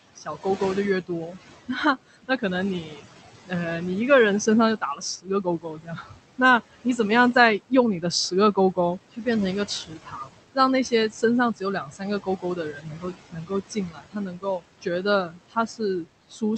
小勾勾就越多。那那可能你呃你一个人身上就打了十个勾勾这样。那你怎么样再用你的十个勾勾去变成一个池塘，让那些身上只有两三个勾勾的人能够能够进来？他能够觉得他是舒